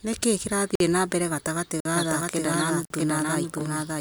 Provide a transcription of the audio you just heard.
nĩ kĩĩ kĩrathiĩ na mbere gatagatĩ ga thaa kenda na nuthu na thaa ikũmi